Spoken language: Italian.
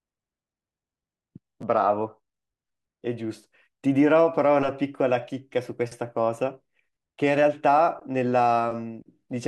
bravo. È giusto. Ti dirò però una piccola chicca su questa cosa, che in realtà nella, mh, diciamo